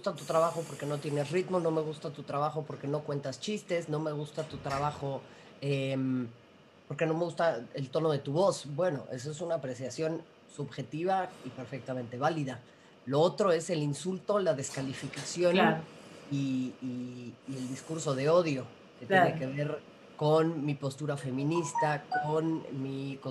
tu trabajo porque no tienes ritmo, no me gusta tu trabajo porque no cuentas chistes, no me gusta tu trabajo em, porque no me gusta el tono de tu voz. Bueno, eso es una apreciación subjetiva y perfectamente válida. Lo otro es el insulto, la descalificación y, el discurso de odio, que tiene que ver con mi postura feminista, con mi